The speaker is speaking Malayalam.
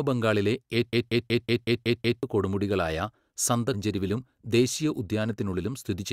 ബംഗാളിലെ ഏറ്റവും കൊടുമുടികളായ സന്ദക്ഫു, മലഞ്ചെരിവിലും ദേശീയോദ്യാനത്തിനുള്ളിലും സ്ഥിതിചെയ്യുന്നു.